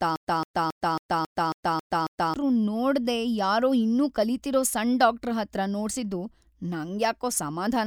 doctor ನೋಡ್‌ದೇ ಯಾರೋ ಇನ್ನೂ ಕಲೀತಿರೋ ಸಣ್‌ ಡಾಕ್ಟ್ರ ಹತ್ರ ನೋಡ್ಸಿದ್ದು ನಂಗ್ಯಾಕೋ ಸಮಾಧಾನನೇ